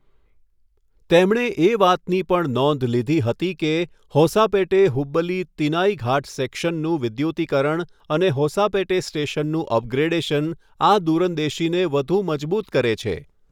તેમણે એ વાતની પણ નોંધ લીધી હતી કે, હોસાપેટે હુબલી તિનાઇઘાટ સેક્શનનું વિદ્યુતીકરણ અને હોસાપેટે સ્ટેશનનું અપગ્રેડેશન આ દૂરંદેશીને વધુ મજબૂત કરે છે.